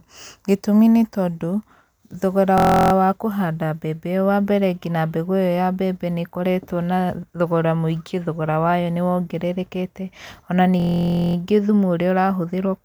Gĩtumi nĩtondũ, thogora wa kũhanda mbembe wambere nginya mbegũ ĩyo ya mbembe nĩkoretwo na thogora mũingĩ, thogora wayo nĩwongererekete, ona ningĩ thumu ũrĩa ũrahũthĩrwo